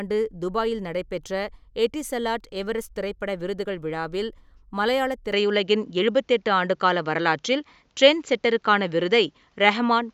ஆண்டு துபாயில் நடைபெற்ற எடிசலாட் எவரெஸ்ட் திரைப்பட விருதுகள் விழாவில், மலையாளத் திரையுலகின் எழுபத்தெட்டு ஆண்டுகால வரலாற்றில் ட்ரெண்ட்செட்டருக்கான விருதை ரஹ்மான்